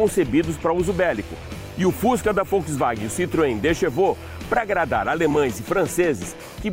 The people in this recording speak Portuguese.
concebidos para uso bélico, e o Fusca da Volkswagen Citroën Dechevaux para agradar alemães e franceses que